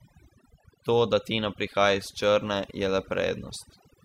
To, da Tina prihaja iz Črne, je le prednost.